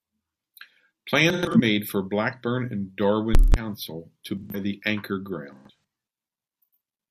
Plans were made for Blackburn with Darwen Council to buy the Anchor Ground.